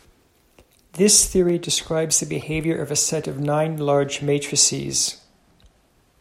This theory describes the behavior of a set of nine large matrices.